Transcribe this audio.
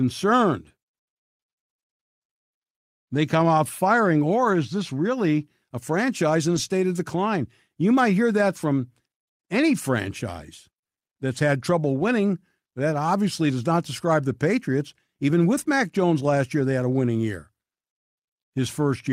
concerned. They come out firing, or is this really a franchise in a state of decline? You might hear that from any franchise that's had trouble winning. That obviously does not describe the Patriots. Even with Mac Jones last year, they had a winning year, his first